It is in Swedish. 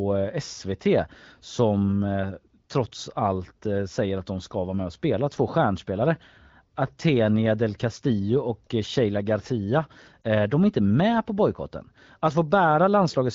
eh, SVT som trots allt säger att de ska vara med och spela. Två stjärnspelare Atenia del Castillo och eh, Sheila Garcia, eh, de är inte med på bojkotten. Att få bära landslagets